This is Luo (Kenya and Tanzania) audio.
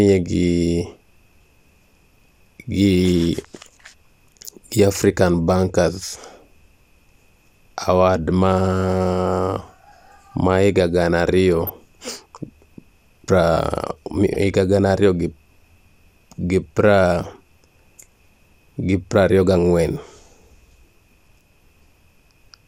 gi Afrcan bankers [cs[award ma higa gana ariyo gi piero ariyo ga ang'wen.